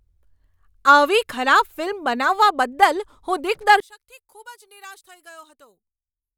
આવી ખરાબ ફિલ્મ બનાવવા બદલ હું દિગ્દર્શકથી ખૂબ જ નિરાશ થઈ ગયો હતો.